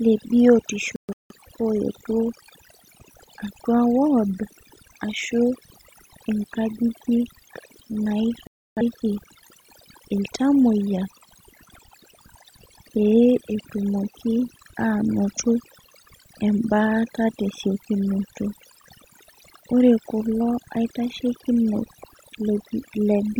le biotisho oyetuo atau ward inkajijik naitasheki. iltamoyia. pee etumoki aanoto e baata tesiokinoto. ore kulo aitashekinok le